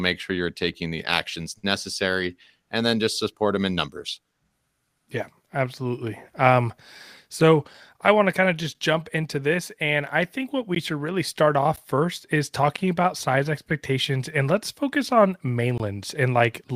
make sure you're taking the actions necessary and then just support them in numbers. Yeah, absolutely. Um, so I want to kind of just jump into this. And I think what we should really start off first is talking about size expectations. And let's focus on mainlands and like